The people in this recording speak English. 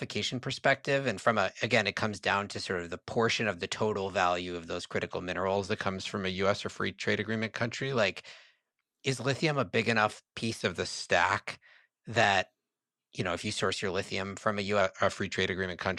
qualification perspective, and from a, again, it comes down to sort of the portion of the total value of those critical minerals that comes from a US or free trade agreement country. Like, is lithium a big enough piece of the stack that you know, if you source your lithium from a, US, a free trade agreement